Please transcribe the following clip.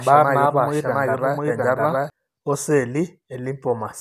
imbaat naapaasha naa ketumoyu tenakata tenchata ooceelli elymphomas.